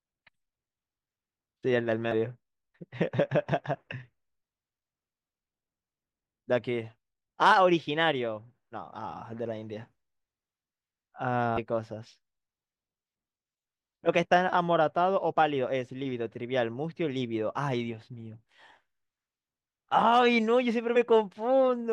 Sí, el del medio. De aquí. Ah, originario. No, ah, de la India. Ah, qué cosas. Lo que está amoratado o pálido es lívido, trivial, mustio, lívido. Ay, Dios mío. Ay, no, yo siempre me confundo.